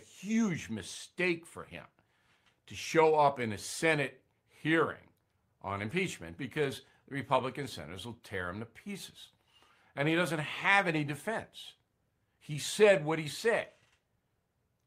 huge mistake for him to show up in a Senate hearing on impeachment because the Republican senators will tear him to pieces. And he doesn't have any defense. He said what he said